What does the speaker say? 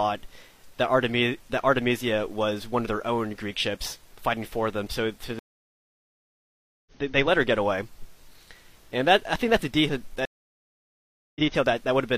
thought that, that Artemisia was one of their own Greek ships fighting for them. So, so They, they let her get away and that I think that's a, de- a detail that, that would have